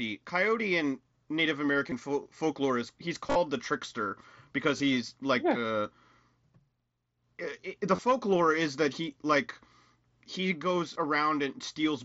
Coyote in Native American folklore is he's called the trickster because he's like yeah. uh, the folklore is that he like he goes around and steals